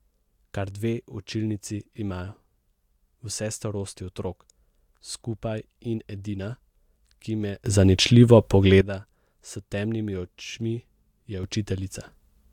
Kar dve učilnici imajo, vse starosti otrok skupaj in edina, ki me zaničljivo pogleda s temnimi očmi, je učiteljica.